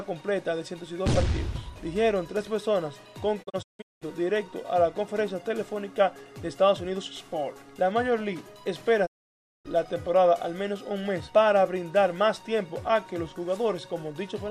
completa de 102 partidos. Dijeron tres personas con conocimiento directo a la conferencia telefónica de Estados Unidos Sport. La Major League espera la temporada al menos un mes para brindar más tiempo a que los jugadores, como dicho